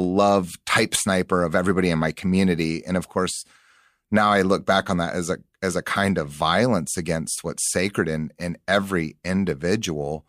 love type sniper of everybody in my community. And of course, now I look back on that as a as a kind of violence against what's sacred in in every individual.